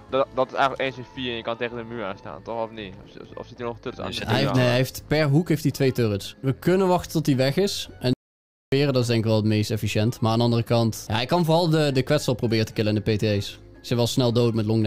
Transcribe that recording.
dat, dat is eigenlijk 1 4 en je kan tegen de muur aanstaan, toch? Of niet? Of, zit er nog turrets dus aan? Hij heeft, nee, hij heeft, per hoek heeft hij twee turrets. We kunnen wachten tot hij weg is en proberen. Dat is denk ik wel het meest efficiënt. Maar aan de andere kant, ja, hij kan vooral de, de kwetsel proberen te killen in de PTs zijn wel snel dood met